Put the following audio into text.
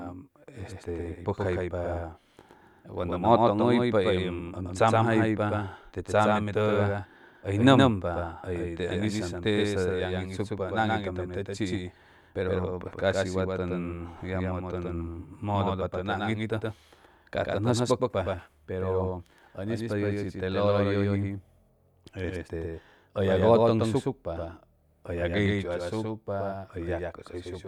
peojopa cungo um otong tjpa y om tsamjapa. T same togar oj gompa te tn isaom tesa ongjtsucpa o ong itaom gete ochj, pero pues cosi wad tog, jamo tog modo pa tong ong ito ca teng jspocpa pero ispa ochj te loro tej este jag etjgnscupa o jag ejchu asucpa o yacosoysucpa